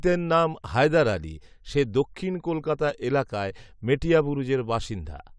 নাম হায়দার আলি৷ সে দক্ষিন কলকাতা এলাকার মেটিয়াবুরুজের বাসিন্দা৷